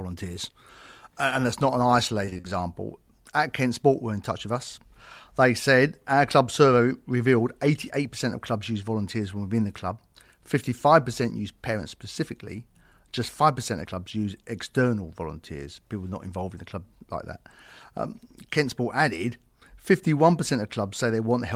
volunteers, and uh, that's not an isolated example. At Kent Sport were in touch with us. They said our club survey revealed 88% of clubs use volunteers from within the club, 55% use parents specifically, just 5% of clubs use external volunteers, people not involved in the club like that. Um, Kent Sport added 51% of clubs say they want